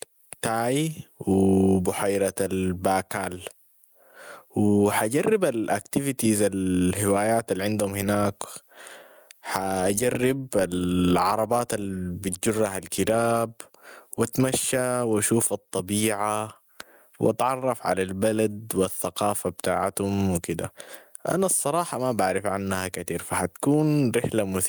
تاي و بحيرة الباكال و حجرب الـ activities الهوايات العندهم هناك حجرب ال- عربات ال- بتجرها الكلاب و اتمشى و اشوف الطبيعة و تعرف على البلد و الثقافة بتاعتهم وكده. أنا الصراحة ما بعرف عنها كتير فحتكون رحلة مثيرة